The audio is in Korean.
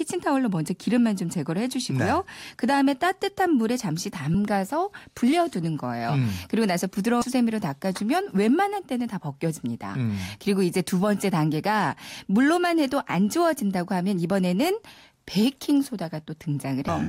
키친타월로 먼저 기름만 좀 제거를 해주시고요. 네. 그 다음에 따뜻한 물에 잠시 담가서 불려두는 거예요. 음. 그리고 나서 부드러운 수세미로 닦아주면 웬만한 때는 다 벗겨집니다. 음. 그리고 이제 두 번째 단계가 물로만 해도 안 좋아진다고 하면 이번에는 있는 베이킹 소다가 또 등장을 해요. 네.